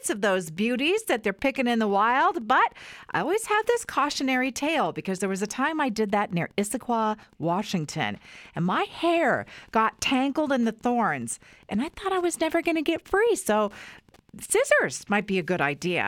of those beauties that they're picking in the wild. But I always have this cautionary tale because there was a time I did that near Issaquah, Washington, and my hair got tangled in the thorns, and I thought I was never going to get free. So scissors might be a good idea.